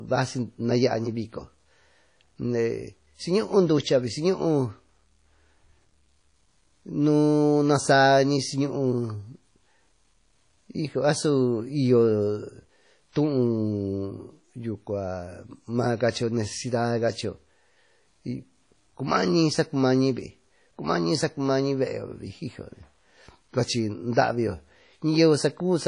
basi nayaani bico dyee siyñuú ducha siyñuú nuu nasaañi yo a su yyo tuú yucua mayo cachiyo necesida cachi maayo cumañi sa cumañi vi cumañi samañi vee ijole cuachino aviyo ñayeve sacuvi